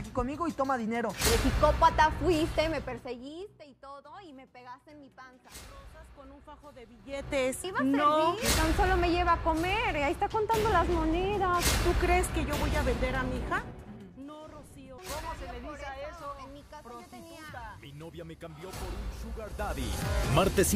aquí conmigo y toma dinero. De psicópata fuiste, me perseguiste y todo y me pegaste en mi panza. Rosas con un fajo de billetes. Iba a no. Tan solo me lleva a comer. Ahí está contando las monedas. ¿Tú crees que yo voy a vender a mi hija? No, Rocío. ¿Cómo se le dice a eso? En mi casa Prostituta. Mi novia me cambió por un sugar daddy. Martes